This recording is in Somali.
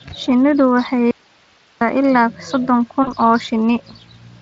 Shinnidu waxay ilaa soddon kun oo shinni.